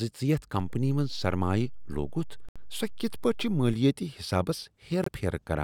زِ ژےٚ یتھ کمپنی منٛز سرمایہ لوگُتھ سۄ کِتھ پٲٹھۍ چھ مالیٲتی حسابس ہیرٕ پھیرٕ کران